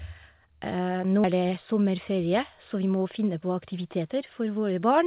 Nå det sommerferie, så vi må finne på aktiviteter for våre barn.